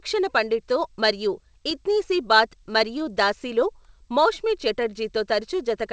సులక్షణ పండిట్తో మరియు ఇత్నీ సి బాత్ మరియు దాసిలో మౌష్మీ ఛటర్జీతో తరచూ జత